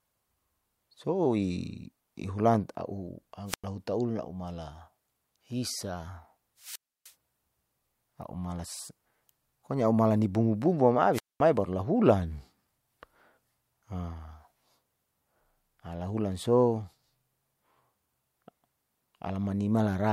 soi ihulan a'u angka lahuta ulun a'u mala hisa, a;u malas pokonya a'u mala ni bumbu-bumbu amai amai bisa la hulan lahulan so alamani ma